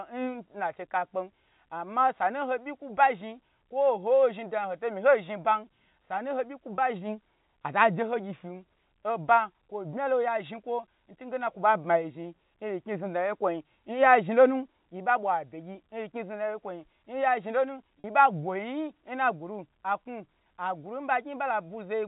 nna che ka kpen ama sanu ho byi ku ba zhni ko nho ho zhni da hoto mi ho zhni ba sanu ho byi ku ba zhni ata je ho gyi fini oba kwo bye lo ye zhni kwo ntinge na kwo ba ba yi zhni ni yi zni dna kwo yin nya zhni lo nu yi ba bwa abye gyi nyi kni zhni daye kwo yin nya zhni lonu yi ba gwo yi yin n ni gule aknu nba gni ba la bu zoyi